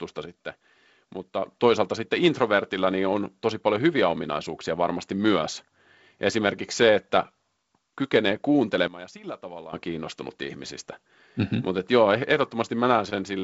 sitten, mutta toisaalta sitten introvertillä niin on tosi paljon hyviä ominaisuuksia varmasti myös. Esimerkiksi se, että kykenee kuuntelemaan ja sillä tavalla on kiinnostunut ihmisistä. Mm-hmm. Mutta joo, ehdottomasti mä näen sen sille,